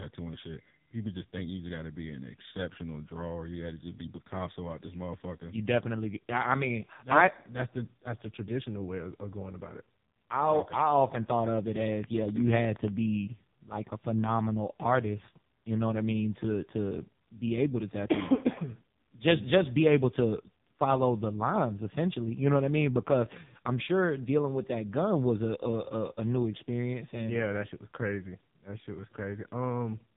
tattooing shit, people just think you just got to be an exceptional drawer. You got to just be Picasso out this motherfucker. You definitely. I mean, that's, I that's the that's the traditional way of, of going about it. I okay. I often thought of it as yeah, you had to be like a phenomenal artist. You know what I mean? To to be able to tattoo, just just be able to follow the lines essentially you know what i mean because i'm sure dealing with that gun was a a, a new experience and yeah that shit was crazy that shit was crazy um